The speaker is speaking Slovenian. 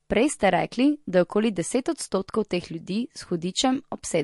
Prej ste rekli, da je okoli deset odstotkov teh ljudi s hudičem